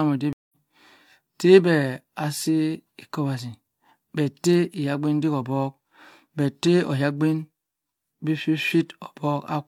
oddey tteh beh asi ikowhazi beh ttey iyagbin ddik obok beh ttay oyagbin bi shi shi okbock akwu